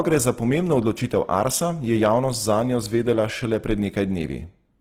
gre za pomembno odločitev Arsa, je javnost zanjo zvedela šele pred nekaj dnevi.